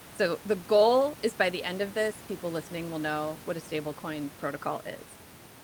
So the goal is by the end of this, people listening will know what a stablecoin protocol is.